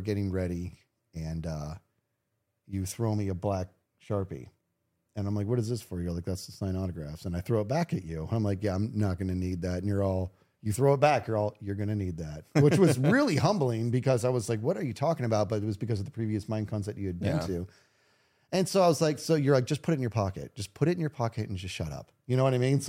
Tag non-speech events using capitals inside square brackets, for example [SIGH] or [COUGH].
getting ready, and uh, you throw me a black sharpie, and I'm like, "What is this for?" You're like, "That's to sign autographs," and I throw it back at you. I'm like, "Yeah, I'm not going to need that," and you're all. You throw it back, you're all, you're gonna need that, [LAUGHS] which was really humbling because I was like, what are you talking about? But it was because of the previous mind that you had been yeah. to. And so I was like, so you're like, just put it in your pocket. Just put it in your pocket and just shut up. You know what I mean? So